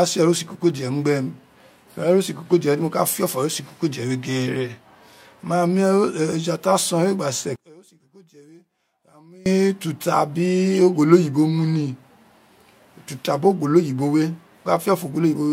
se eroso ibokodie uni gbe ni ten eroso ikokodie, de mi ka fiọfọ eroso ikokodie, we gene ma mi eja ta son we gba se eroso ikokodie we gbe mi ututa biri ogolo oyibo we gbu mi ututa biri egọlo oyibo we deni ka fiọfọ ogolo yibo